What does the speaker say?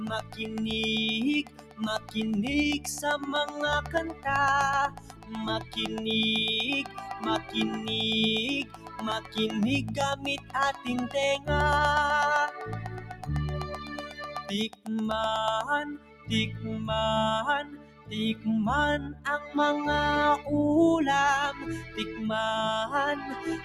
makinig, makinig sa mga kanta Makinig, makinig, makinig gamit ating tenga Tikman, tikman, tikman ang mga ulam Tikman,